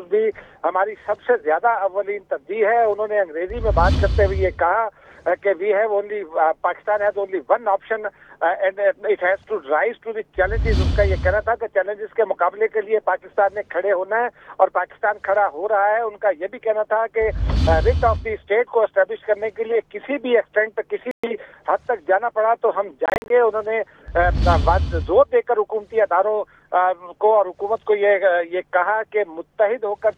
भी हमारी सबसे ज्यादा अवलिन तब्दील है उन्होंने अंग्रेजी में बात करते हुए ये कहा कि we have only Pakistan has only one option and it has to rise to the challenges उसका उनका ये कहना था कि चैलेंजेस के मुकाबले के लिए पाकिस्तान ने खड़े होना है और पाकिस्तान खड़ा हो रहा है उनका ये भी कहना था कि रिट ऑफ द स्टेट को एस्टेब्लिश करने के लिए किसी भी एक्सटेंट पर किसी भी हद तक जाना पड़ा तो हम जाएंगे उन्होंने uh, जोर देकर हुकूमती अदारों uh, को और हुकूमत को ये uh, ये कहा कि मुतहद होकर